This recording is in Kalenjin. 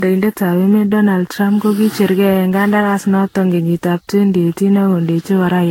kandoindetab emeet Donald Trump kokicheer kee en kandaras noton kenyitab 2018 ak kondechi koraa